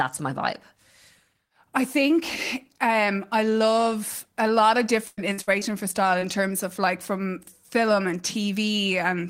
that's my vibe? I think um, I love a lot of different inspiration for style in terms of like from film and TV and